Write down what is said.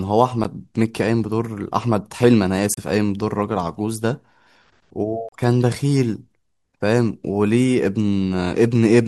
هو احمد مكي قايم بدور احمد حلمي انا اسف قايم بدور راجل عجوز ده وكان بخيل فاهم وليه ابن ابن